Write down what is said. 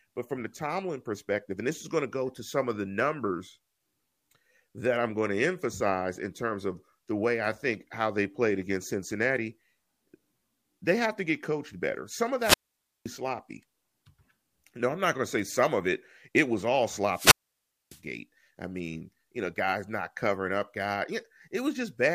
But from the Tomlin perspective, and this is going to go to some of the numbers that I'm going to emphasize in terms of the way I think how they played against Cincinnati they have to get coached better. Some of sloppy. No, I'm not going to say some of it. It was all sloppy gate. I mean, you know, guys not covering up, guy. It was just bad